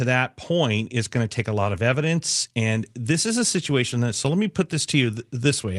that point is going to take a lot of evidence. And this is a situation that, so let me put this to you th- this way